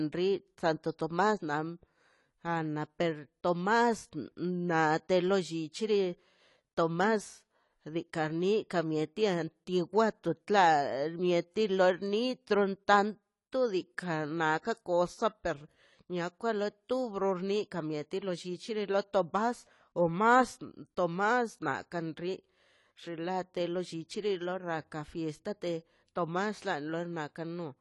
rin santo tomás na na per tomás na te lo llichiri tomás di kami kamieti tigwato tla el mieti nitro tanto diikaꞌ nan naka kosa per niakala turbo mieti lo llichiri loi tomás o más tomás na kanrie xinlatero rilliro loi rraka fiesta de tomas lo de na kanon